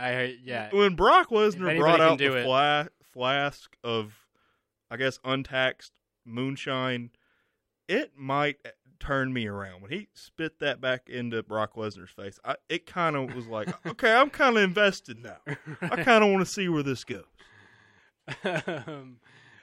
I yeah. When Brock Lesnar brought out the fla- flask of I guess untaxed moonshine, it might eh, turn me around when he spit that back into Brock Lesnar's face. I, it kind of was like, okay, I'm kind of invested now. I kind of want to see where this goes. Um,